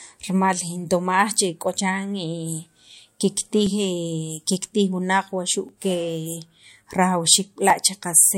rimal in tomaj che k'o chiran kiktij kiktij wunaq waxu' ke rajawxiik b'la' che qas